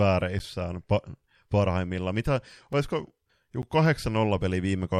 sfääreissään pa- parhaimmilla. Mitä, olisiko joku 8-0 peli viime